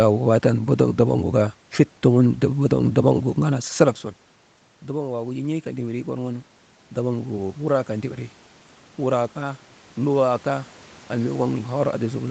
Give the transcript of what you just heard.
kaa waawaataani dabaŋ gu kaa fit tuŋun «hesitation» ŋalaa sasalaa sun. Dabaŋ wuraa kan ti windrii, luwaa kaa almihin waŋgu hor adil suŋun